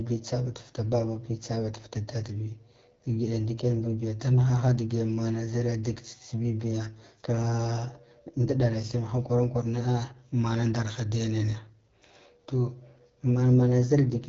tsa ba ta fata bababi tsaba fata dadda bi ngida ndaken bubiya da mhaha digen mana zira da dik kiss kiss bin biya ka diɗara thinha kwaran kwarane mana ndarha diyene to man mana zir digite